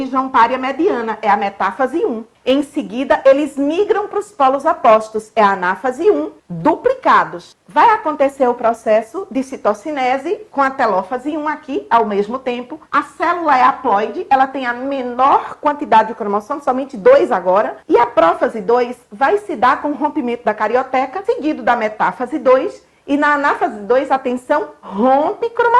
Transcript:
vão para a mediana, é a metáfase 1. Em seguida, eles migram para os polos opostos, é a anáfase 1, duplicados. Vai acontecer o processo de citocinese com a telófase 1 aqui, ao mesmo tempo. A célula é haploide, ela tem a menor quantidade de cromossomos, somente dois agora. E a prófase 2 vai se dar com o rompimento da carioteca, seguido da metáfase 2 e na anáfase 2, atenção, rompe